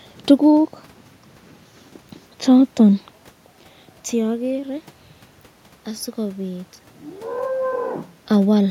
Tukuk choton cheagere asikobit awal